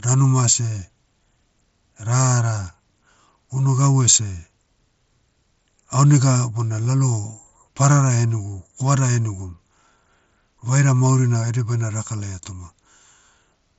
ranu mase, rara, unu gau ese, aonega bona lalo, parara ehenigu goada ehenigum, vaira maurina ede baina raka laia toma.